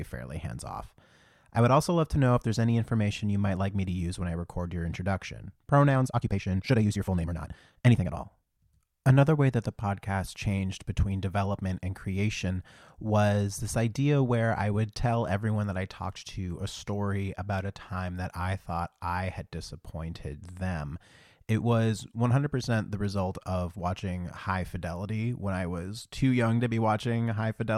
fairly hands off. I would also love to know if there's any information you might like me to use when I record your introduction pronouns, occupation, should I use your full name or not, anything at all. Another way that the podcast changed between development and creation was this idea where I would tell everyone that I talked to a story about a time that I thought I had disappointed them. It was 100% the result of watching High Fidelity when I was too young to be watching High